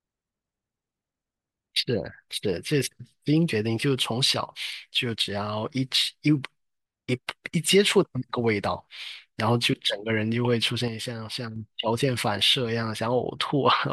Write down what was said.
是是，这是基因决定，就从小就只要一吃一一一接触到那个味道，然后就整个人就会出现像像条件反射一样，想呕吐啊，或